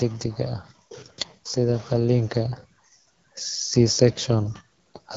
degdegga ah sida qalliinka C-section